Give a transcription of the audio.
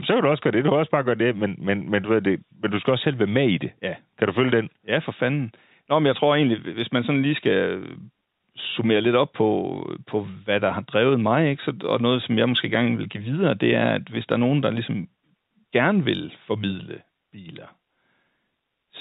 så kan du også gøre det, du kan også bare gøre det, men, men, men, du ved, det, men du skal også selv være med i det. Ja. Kan du følge den? Ja, for fanden. Nå, men jeg tror egentlig, hvis man sådan lige skal summere lidt op på, på hvad der har drevet mig, ikke? Så, og noget, som jeg måske gerne vil give videre, det er, at hvis der er nogen, der ligesom gerne vil formidle biler,